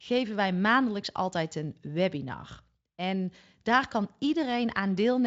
geven wij maandelijks altijd een webinar. En daar kan iedereen aan deelnemen,